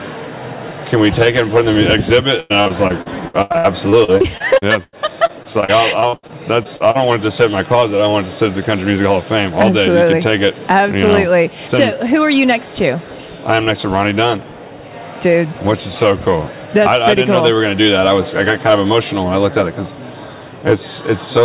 "Can we take it and put it in the exhibit?" And I was like, uh, "Absolutely." yeah. It's like I'll, I'll, that's I don't want it to sit in my closet. I want it to sit at the Country Music Hall of Fame all Absolutely. day. You can take it. Absolutely. You know, so who are you next to? I am next to Ronnie Dunn. Dude. Which is so cool. That's I, pretty I didn't cool. know they were going to do that. I was I got kind of emotional when I looked at it because it's it's so